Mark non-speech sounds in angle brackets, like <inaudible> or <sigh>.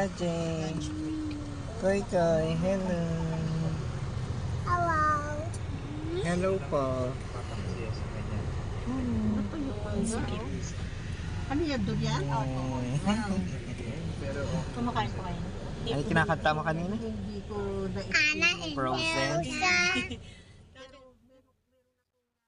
Jajing. Koy Koy, hello. Hello. Hello po. Ano yung dugyan? Kumakain po kayo. Ay, kinakanta mo kanina? Hindi ko na Ana Frozen. <laughs> Pero meron, meron akong